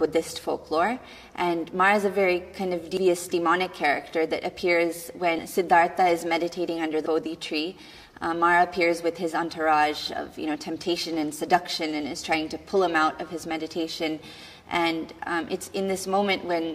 Buddhist folklore. And Mara is a very kind of devious demonic character that appears when Siddhartha is meditating under the Bodhi tree. Uh, Mara appears with his entourage of you know temptation and seduction and is trying to pull him out of his meditation. And um, it's in this moment when